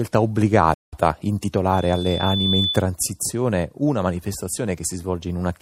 scelta obbligata intitolare alle anime in transizione una manifestazione che si svolge in una